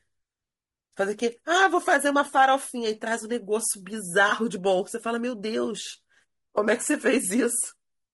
Faz aqui, ah, vou fazer uma farofinha e traz um negócio bizarro de bom. Você fala, meu Deus. Como é que você fez isso?